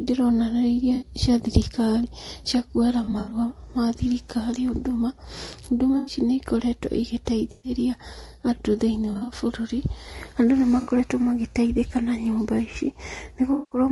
ndĩrona nĩ iria cia thirikari cia kũoera marũa ma thirikari Huduma. Huduma ici nĩikoretwo igĩteithĩrĩria andũ thĩinĩ wa bũrũri. Andũ nĩmakoretwo magĩteithĩka na nyũmba ici nĩgũkorwo